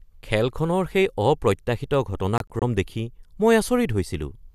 খেলখনৰ সেই অপ্ৰত্যাশিত ঘটনাক্ৰম দেখি মই আচৰিত হৈছিলোঁ।